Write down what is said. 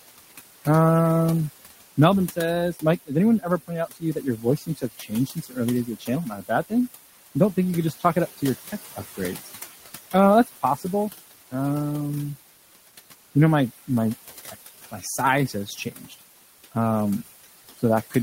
Um, Melvin says, Mike, has anyone ever pointed out to you that your voice seems to have changed since the early days of the channel? Not a bad thing. And don't think you could just talk it up to your tech upgrades. Uh, that's possible. Um, you know, my my my size has changed. Um, so that could